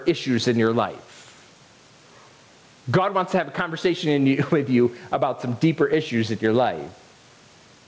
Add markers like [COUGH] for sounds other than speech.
issues in your life. God wants to have a conversation you, [LAUGHS] with you about some deeper issues in your life.